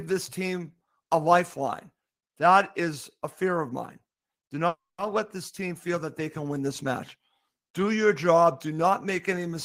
this team a lifeline. That is a fear of mine. Do not let this team feel that they can win this match. Do your job. Do not make any mistakes